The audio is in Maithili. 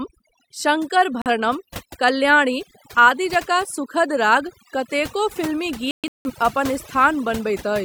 शंकरभरणम, कल्याणी आदि जकाँ सुखद राग कतेको फिल्मी गीतमे अपन स्थान बनबैत